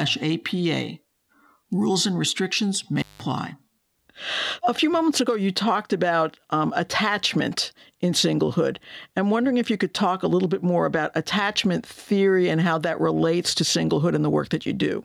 APA. Rules and restrictions may apply. A few moments ago, you talked about um, attachment in singlehood. I'm wondering if you could talk a little bit more about attachment theory and how that relates to singlehood and the work that you do.